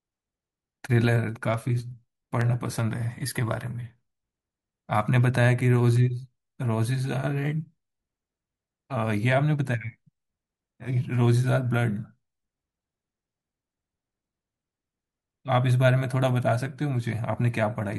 thriller काफी पढ़ना पसंद है इसके बारे में आपने बताया कि रोजेज रोजेज आर रेड ये आपने बताया रोजेज आर ब्लड आप इस बारे में थोड़ा बता सकते हो मुझे आपने क्या पढ़ा